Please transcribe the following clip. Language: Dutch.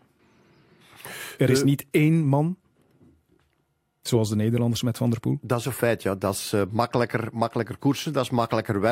Er is niet één man Zoals de Nederlanders met Van der Poel? Dat is een feit, ja. Dat is eh, makkelijker, makkelijker koersen, dat is makkelijker